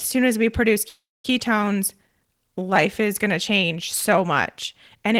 soon as we produce ketones life is going to change so much and